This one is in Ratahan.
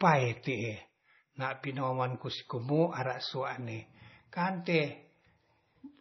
ti'e na pinoman kus kumu ara sua'ne kante